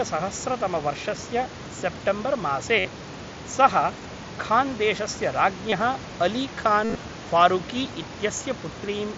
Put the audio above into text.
September मासे, सः खान्देशस्य राज्ञः अली खान् फारुकी इत्यस्य पुत्रीम्